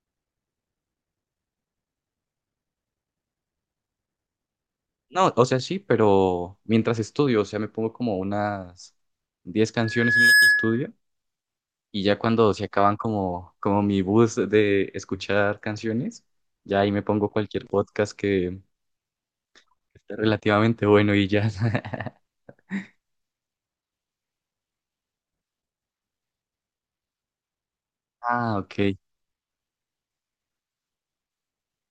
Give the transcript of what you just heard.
No, o sea, sí, pero mientras estudio, o sea, me pongo como unas 10 canciones en lo que estudio Y ya cuando se acaban como, como mi bus de escuchar canciones, ya ahí me pongo cualquier podcast que esté relativamente bueno y ya. Ah, ok.